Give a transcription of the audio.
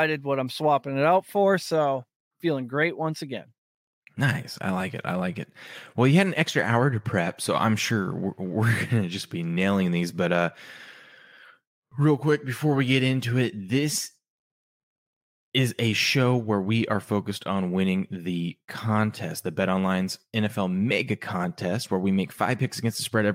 what I'm swapping it out for, so feeling great once again. Nice. I like it. I like it. Well, you had an extra hour to prep, so I'm sure we're, we're going to just be nailing these, but uh real quick before we get into it, this is a show where we are focused on winning the contest, the Bet Online's NFL Mega Contest, where we make five picks against the spread